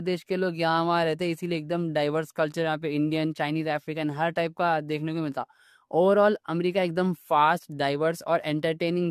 دیش کے لوگ یہاں رہتے، اسی لئے ایکدم ڈائیورس کلچرز ہیں ہر دیش کے لوگ یہاں پہ انڈین، چائنیز، افریکن، ہر ٹائپ کا دیکھنے ملتا اوورآل امریکہ ایکدم فاسٹ، ڈائیورس اور انٹرٹیننگ